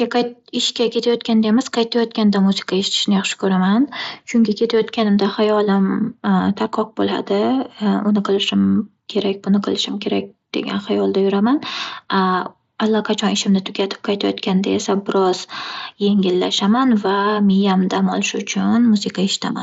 qayt- ishga ketayotganda emas qaytayotganda musiqa eshitishni yaxshi ko'raman. Chunki ketayotganda xayolim tarqoq bo'ladi. Uni qilishim kerak, buni qilishim kerak degan xayolda yuraman. Allaqachon ishimni tugatib qaytayotganda esa biroz yengillashaman va miyam dam olishi uchun musiqa eshitaman.